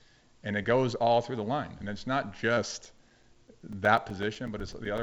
And it goes all through the line. And it's not just that position, but it's the other